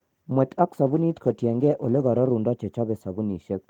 mwet ak sabunit kotienge ole kaarorundo chechobei sabunisiek